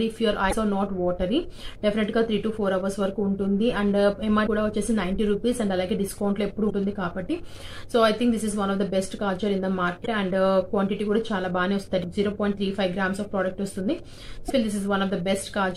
if your are not watery డెఫినెట్గా three to four hours వరకు ఉంటుంది అండ్ ఎంఆర్పి కూడా వచ్చేసి నైన్టీ రూపీస్ అండ్ అలాగే డిస్కౌంట్లో ఎప్పుడు ఉంటుంది కాబట్టి so I think this is one of the best kajal in the market and quantity కూడా చాలా బాగానే వస్తుంది zero point three five grams of product వస్తుంది feel this is one of the best